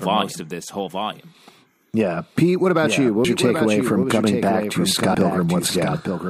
most of this whole volume. Yeah, Pete. What about you? What your takeaway from coming back to Scott Pilgrim once again?